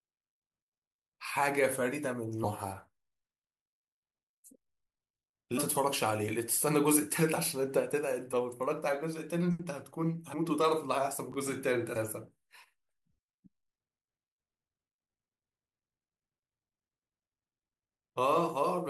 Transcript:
حاجة فريدة من نوعها لا تتفرجش عليه لا تستنى الجزء التالت عشان انت هتدعي انت لو اتفرجت على الجزء التاني انت هتكون هتموت وتعرف اللي هيحصل في الجزء التالت اساسا اه